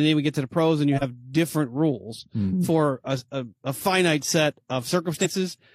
then we get to the pros, and you have different rules mm-hmm. for a, a, a finite set of circumstances.